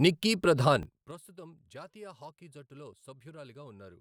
నిక్కీ ప్రధాన్ ప్రస్తుతం జాతీయ హాకీ జట్టులో సభ్యురాలిగా ఉన్నారు.